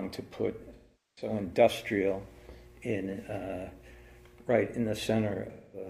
to put industrial in uh, right in the center a